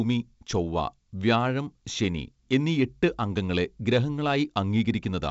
ഭൂമി ചൊവ്വ വ്യാഴം ശനി എന്നീ എട്ട് അംഗങ്ങളെ ഗ്രഹങ്ങളായി അംഗീകരിക്കുന്നതാണ്